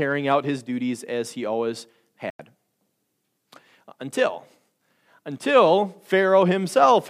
carrying out his duties as he always had. Until until Pharaoh himself